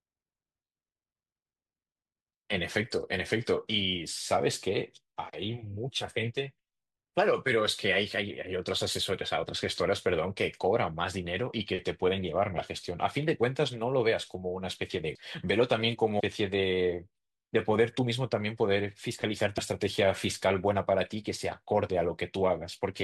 En efecto, en efecto. Y ¿sabes qué? Hay mucha gente. Claro, pero es que hay, hay, hay otros asesores, o otras gestoras, perdón, que cobran más dinero y que te pueden llevar la gestión. A fin de cuentas, no lo veas como una especie de velo también como especie de, de poder tú mismo también poder fiscalizarte estrategia fiscal buena para ti que se acorde a lo que tú hagas, porque